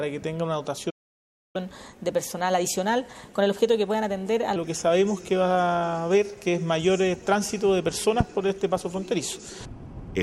que tengan una dotación de personal adicional con el objeto de que puedan atender a lo que sabemos que va a haber, que es mayor tránsito de personas por este paso fronterizo. El